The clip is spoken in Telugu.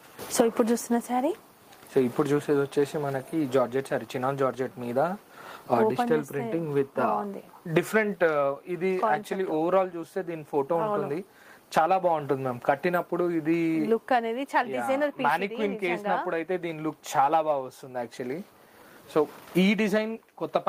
సో ఇప్పుడు చూస్తున్న శారీ సో ఇప్పుడు చూసేది వచ్చేసి మనకి జార్జెట్ శారీ చిన్న జార్జెట్ మీద డిజిటల్ ప్రింటింగ్ విత్ డిఫరెంట్ ఇది యాక్చువల్లీ ఓవరాల్ చూస్తే దీని ఫోటో ఉంటుంది చాలా బాగుంటుంది మ్యామ్ కట్టినప్పుడు ఇది లుక్ అనేది చాలా డిజైనర్ పీస్ మానిక్విన్ కేసినప్పుడు అయితే దీని లుక్ చాలా బాగా వస్తుంది యాక్చువల్లీ సో ఈ డిజైన్ కొత్త